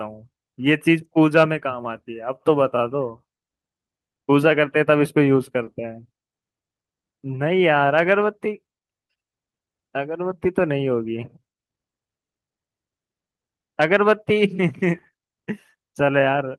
हूँ ये चीज पूजा में काम आती है अब तो बता दो पूजा करते हैं तब इसको यूज करते हैं नहीं यार अगरबत्ती अगरबत्ती तो नहीं होगी अगरबत्ती चलो यार